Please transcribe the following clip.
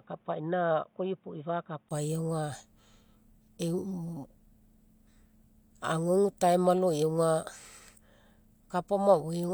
kapaina koa iopoi fakapaii aga e'u aguagu time aloiai aga kapa maoai